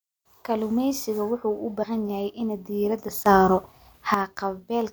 Kalluumeysigu wuxuu u baahan yahay inuu diiradda saaro haqab-beelka